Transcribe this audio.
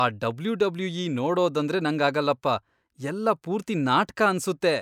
WWE. ನೋಡೋದಂದ್ರೆ ನಂಗಾಗಲ್ಲಪ್ಪ, ಎಲ್ಲ ಪೂರ್ತಿ ನಾಟ್ಕ ಅನ್ಸುತ್ತೆ.